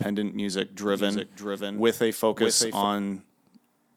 independent music driven, with a focus on